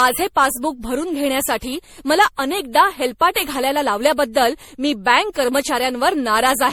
माझे पासबुक भरून घेण्यासाठी मला अनेकदा हेलपाटे घालायला लावल्याबद्दल मी बँक कर्मचाऱ्यांवर नाराज